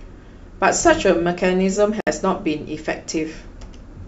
but such a mechanism has not been effective